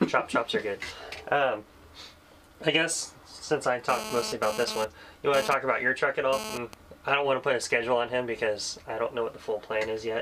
chop chops are good. Um, I guess since I talked mostly about this one, you want to talk about your truck at all? Mm I don't want to put a schedule on him because I don't know what the full plan is yet,